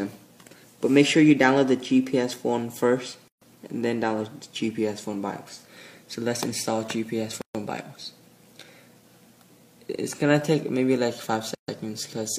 them. But make sure you download the gpSPhone first and then download the gpSPhone BIOS. So let's install gpSPhone BIOS. It's gonna take maybe like 5 seconds because